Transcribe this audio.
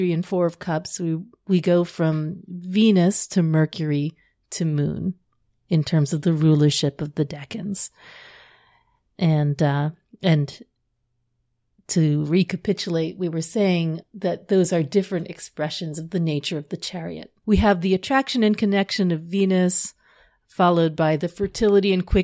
three, and four of cups, we we go from Venus to Mercury to Moon in terms of the rulership of the Decans, and uh, and to recapitulate, we were saying that those are different expressions of the nature of the chariot. We have the attraction and connection of Venus, followed by the fertility and